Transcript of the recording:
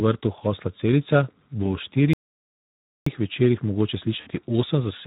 vrtu hostla Celica, v štirih večerih mogoče slišati osem